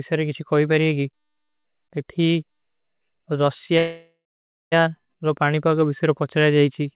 ଵିସେରୋ କହୋଈ ପାରିଯେ କୀ। ଇଠୀ ରୋସିଯାଲୋ ପାଣୀ ପାଗ ଵିସେରୋ ପଚଲା ଜାଯିଚୀ।